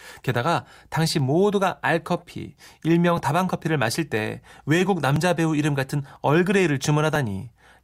게다가 당시 모두가 알커피, 일명 다방커피를 마실 때 외국 남자 배우 이름 같은 얼그레이를 주문하다니